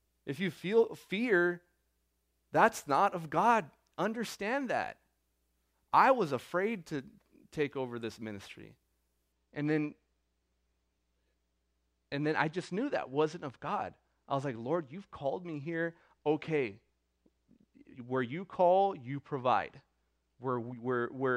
If you feel fear, that's not of God. Understand that. I was afraid to take over this ministry. And then and then I just knew that wasn't of God. I was like, Lord, you've called me here. Okay, where you call, you provide. Where, where, where,